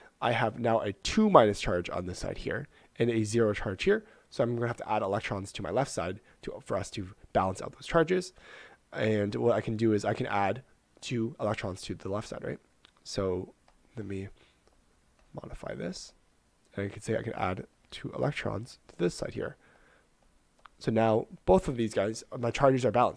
I have now a 2 minus charge on this side here and a 0 charge here. So I'm going to have to add electrons to my left side to, for us to balance out those charges. And what I can do is I can add two electrons to the left side, right? So let me modify this. And I can say I can add two electrons to this side here. So now both of these guys, my charges are balanced,